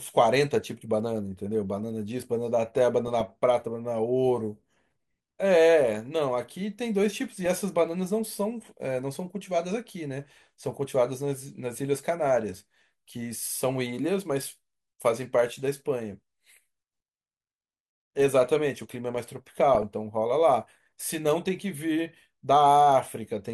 40 tipos de banana, entendeu? Banana disso, banana da terra, banana prata, banana ouro. É, não, aqui tem dois tipos, e essas bananas não são, é, não são cultivadas aqui, né? São cultivadas nas, nas Ilhas Canárias, que são ilhas, mas fazem parte da Espanha. Exatamente, o clima é mais tropical, então rola lá. Se não, tem que vir da África, tem